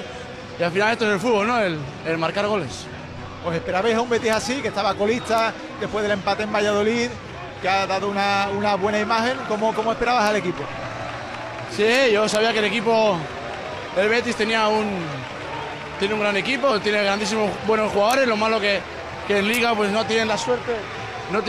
y al final esto es el fútbol, ¿no? El, el marcar goles. Pues esperabais a un Betis así, que estaba colista después del empate en Valladolid, que ha dado una, buena imagen. ¿Cómo, esperabas al equipo? Sí, yo sabía que el equipo ...el Betis tenía un, tiene un gran equipo, tiene grandísimos buenos jugadores. Lo malo que, que en Liga pues no tienen la suerte, no